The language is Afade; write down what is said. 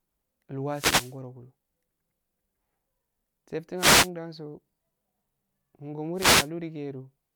iiwasi ngorogudo seftan nandadanso ngumuri alu digedo